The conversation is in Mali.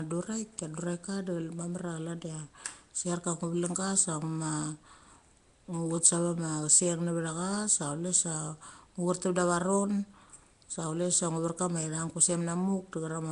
duran da duraka de mamor cha chlan cha ser ka ngu velenga sa ugu mo ngo chut sa va ma cheseng ne vecha sa chule sa ngu cherteps daveron sa chule sa ngu ver kama thang kusem na muk de cherang